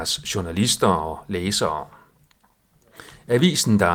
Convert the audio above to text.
deres journalister og læsere. Avisen, der